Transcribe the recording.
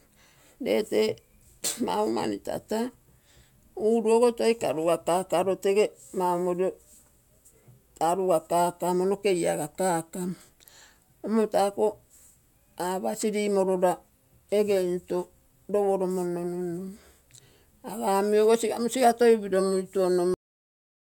Ree tee maumani tata uura ogo toi karuga karo tege mau mani arugakakamo noke iagakamo, moo tako apasi rimorora egee into rou oromonno nunnun. Raga omi ogo siga musiga toi muituonno